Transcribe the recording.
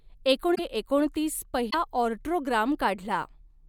एकोणीसशे एकोणतीस पहिला ऑर्टोग्राम काढला.